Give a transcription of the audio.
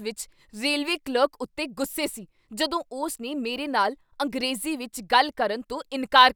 ਵਿੱਚ railway clerk ਉੱਤੇ ਗੁੱਸੇ ਸੀ ਜਦੋਂ ਉਸ ਨੇ ਮੇਰੇ ਨਾਲ ਅੰਗਰੇਜ਼ੀ ਵਿੱਚ ਗੱਲ ਕਰਨ ਤੋਂ ਇਨਕਾਰ